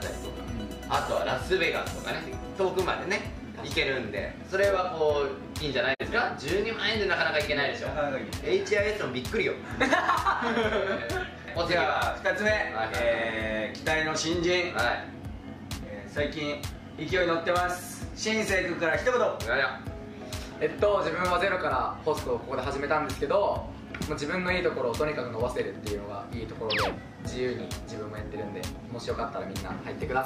たりとかあとはラスベガスとかね遠くまでね行けるんでそれはこういいんじゃなすか12万円でなかなか行けないでしょ HIS もびっくりよ お次は2つ目、え期待の新人、はいえー、最近勢い乗ってます新生君から一言えっと自分はゼロからホストをここで始めたんですけどまあ、自分のいいところをとにかく伸ばせるっていうのがいいところで自由に自分もやってるんでもしよかったらみんな入ってくだ